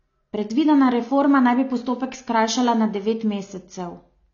Predvidena reforma naj bi postopek skrajšala na devet mesecev.